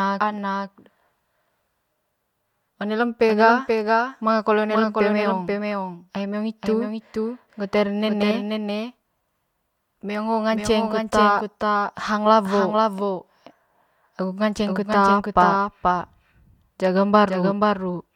anak de one lempe ga manga kole one lempe meong ai meong hitu ngo tae de nene meong hoo hganceng hang lawo agu ngance kut apa jaga mbaru